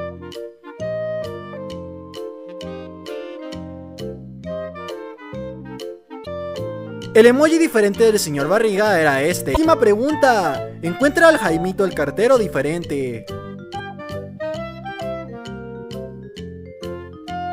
El emoji diferente del señor Barriga era este. Última pregunta. Encuentra al Jaimito el cartero diferente.